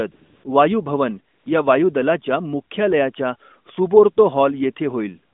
वायू भवन या वायूदलाच्या मुख्यालयाच्या सुबोर्तो ह़ॉल येथे होईल.